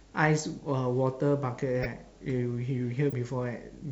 ice uh water bucket right you you hear before right